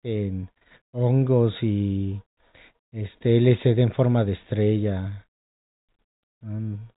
meten hongos y este LSD en forma de estrella. ¿No